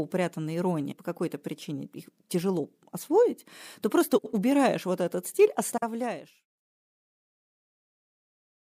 упрятанная ирония, по какой-то причине их тяжело освоить, то просто убираешь вот этот стиль, оставляешь скелет – пересказываешь, а